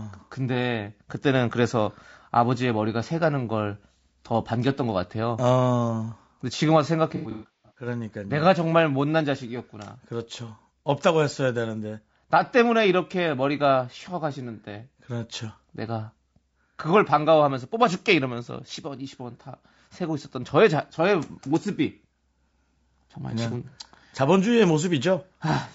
근데 그때는 그래서 아버지의 머리가 새가는 걸 더 반겼던 것 같아요. 어. 근데 지금 와서 생각해 보니까 그러니까 내가 정말 못난 자식이었구나. 그렇죠. 없다고 했어야 되는데 나 때문에 이렇게 머리가 쉬어가시는데 그렇죠. 내가 그걸 반가워하면서 뽑아줄게 이러면서 10원, 20원 다 세고 있었던 저의 자, 저의 모습이 정말 지금 자본주의의 모습이죠. 아,